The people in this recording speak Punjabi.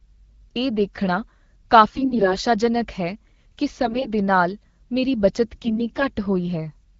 ਇਹ ਦੇਖਣਾ ਕਾਫ਼ੀ ਨਿਰਾਸ਼ਾਜਨਕ ਹੈ ਕੀ ਸਮੇਂ ਦੇ ਨਾਲ ਮੇਰੀ ਬਚਤ ਕਿੰਨੀ ਘੱਟ ਹੋਈ ਹੈ।